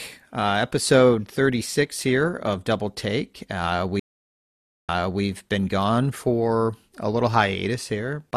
Uh, episode 36 here of Double Take. Uh, we've been gone for a little hiatus here,